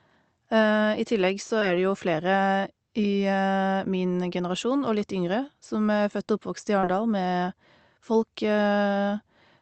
I tillegg så er det jo flere i min generasjon og litt yngre, som er født og oppvokst i Arendal med folk fra